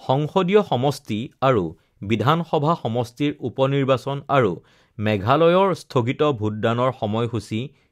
সংসদীয় সমষ্টি আৰু বিধান সভা সমষ্টিৰ উপ নিৰ্বাচন আৰু মেঘালয়ৰ স্থগিত ভোটদানৰ সময়সূচী